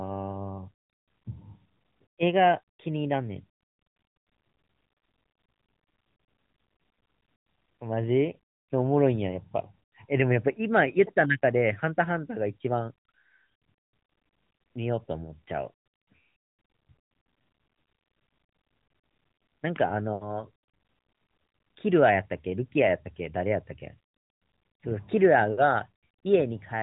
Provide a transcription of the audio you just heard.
ああ、映画気に入らんねん。マジおもろいんや、やっぱ。え、でもやっぱ今言った中で、ハンターハンターが一番見ようと思っちゃう。なんかあの、キルアやったっけルキアやったっけ誰やったっけそのキルアが家に帰